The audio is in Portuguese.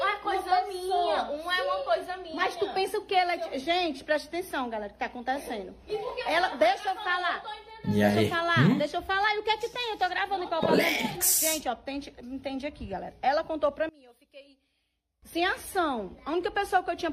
é coisa minha, não é uma coisa minha. Mas tu pensa o que ela... Eu... Gente, Presta atenção, galera, o que tá acontecendo. ela... Tá deixa eu falar. Deixa eu falar, hum? deixa eu falar. E o que é que tem? Eu tô gravando qual Gente, ó, Entende aqui, galera. Ela contou pra mim, eu fiquei sem ação. A única pessoa que eu tinha